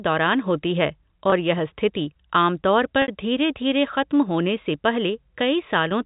दौरान होती है और यह स्थिति आमतौर पर धीरे धीरे खत्म होने से पहले कई सालों